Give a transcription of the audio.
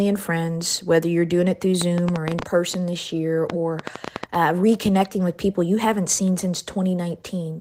and friends, whether you're doing it through Zoom or in person this year or uh, reconnecting with people you haven't seen since 2019,